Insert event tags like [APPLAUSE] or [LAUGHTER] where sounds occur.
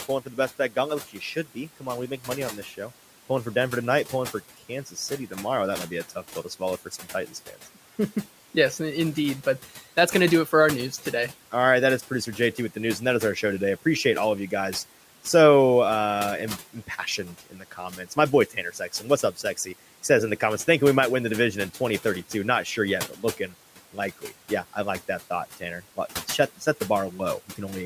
pulling for the best bet ganga, which you should be, come on, we make money on this show. Pulling for Denver tonight, pulling for Kansas City tomorrow. That might be a tough pill to swallow for some Titans fans. [LAUGHS] Yes, indeed. But that's going to do it for our news today. All right. That is producer JT with the news. And that is our show today. Appreciate all of you guys. So uh, impassioned in the comments. My boy Tanner Sexton. What's up, sexy? He says in the comments, thinking we might win the division in 2032. Not sure yet, but looking likely. Yeah, I like that thought, Tanner. Well, set the, set the bar low. You can only